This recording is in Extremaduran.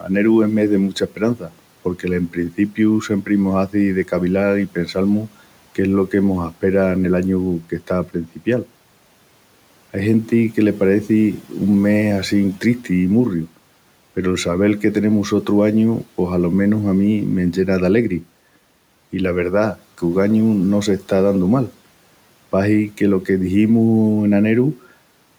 aneru es mes de mucha esperança porque l'emprencipiu siempri mos hazi de cavildal i pensal-mus qu'es lo que mos aspera nel añu qu'está a prencipial. Ai genti que le pareci un mes assín tristi i murriu peru el sabel que tenemus sotru añu pos alo menus a mí m'enllena d'alegri. I la verdá qu'ogañu no s'está dandu mal, pahi que lo que diximus en aneru